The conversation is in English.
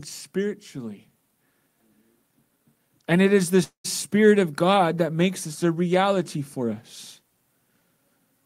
spiritually. And it is the Spirit of God that makes this a reality for us.